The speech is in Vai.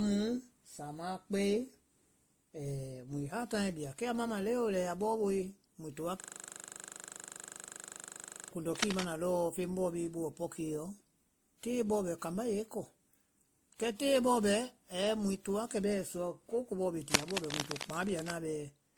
amu sáamaã a kpɛe, muĩ hard taɛ bia, kɛ a ma ma lɛo lɛi ya bɔɔ woe, muĩ to wa